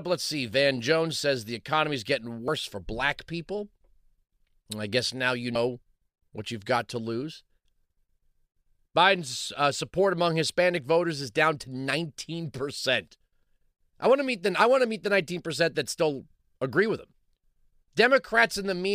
up, let's see. Van Jones says the economy's getting worse for black people. I guess now you know what you've got to lose. Biden's uh, support among Hispanic voters is down to 19%. I want to meet the I want to meet the 19% that still agree with him. Democrats and the